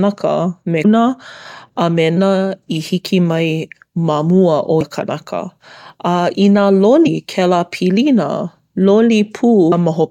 kanaka me kūpuna a me i hiki mai ma mua o kanaka. A inā loli kēlā pilina, loli pū ma hope